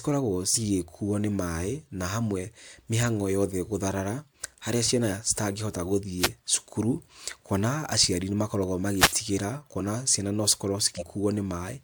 nĩcikoragwo cigĩkuo nĩ maĩ, na hamwe mĩhango yothe gũtharara, harĩa ciana citangĩhota gũthiĩ cukuru, kuona aciari nĩmakoragwo magĩtigĩra kuona ciana no cikorwo cigĩkuo nĩ maĩ